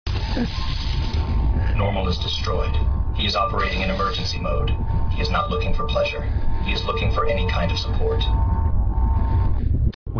Normal is destroyed. He is operating in emergency mode. He is not looking for pleasure. He is looking for any kind of support.